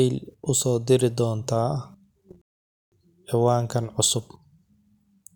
u soo diri doontaa ciwaankan cusub